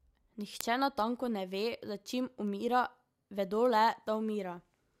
Nihče natanko ne ve, za čim umira, vedo le, da umira.